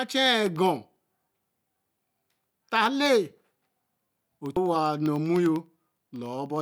cher egon. Haa leē be to wa neē o mo yo lor bo.